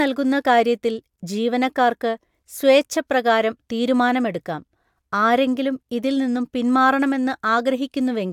നല്കുന്ന കാര്യത്തില് ജീവനക്കാര്ക്ക് സ്വേച്ഛപ്രകാരം തീരുമാനമെടുക്കാം, ആരെങ്കിലും ഇതില്‍ നിന്നും പിന്മാറണമെന്ന് ആഗ്രഹിക്കുന്നുവെങ്കില്‍